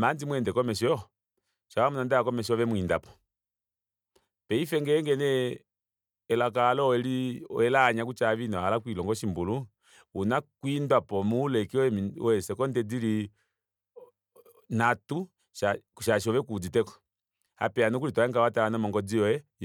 ohandi mwende komesho shaawamono ndaya komesho ove mwiindapo paife nee ngenge eleka aalo oweli laanya kutya aave ino hala okwiilonga oshimbulu ouna okwiidwapo moule ashike wee second dili nhatu shaashi ove kuuditeko apewa nokuli tohangika watala nomongodi yoye